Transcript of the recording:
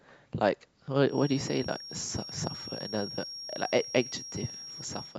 like what what did you say like su~ suffer ad adjective for suffer